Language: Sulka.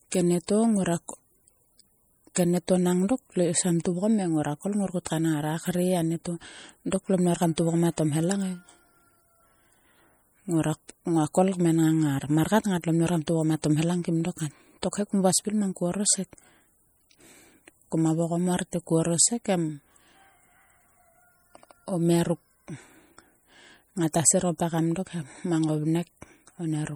Kenieto. keneto nang dok klo is kam tuvgom e. Ngora kol ngor kut kaen nga ngar. A kre o dok mnor kam tuvgom a tomhelange. Ngora nguak kol kmenngang ngar. Mar kat ngatlo mnor kam tuvgom a tomhelang kim dok e. Tokhe kumvua svil mang korosek. Koma vokommar te korosek em o mia ruk ngata sir pekam dok he mang o vnek o nieruk.